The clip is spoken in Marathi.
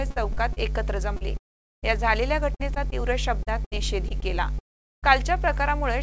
चौकात एकत्र जमले या झालेल्या घटनेचा तीव्र शब्दात निषेधही केला कालच्या प्रकारामुळे